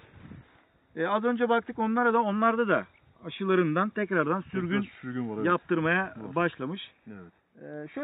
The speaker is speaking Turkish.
E, az önce baktık onlara da onlarda da aşılarından tekrardan sürgün, evet, sürgün var, evet. yaptırmaya var. başlamış. Evet. E, şöyle